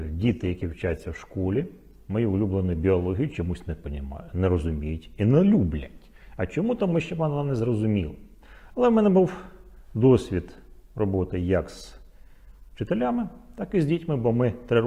діти, які вчаться в школі, мої улюблені біологію чомусь не не розуміють і не люблять. А чому тому ще вона не зрозуміла? Але в мене був досвід роботи як з вчителями, так і з дітьми, бо ми три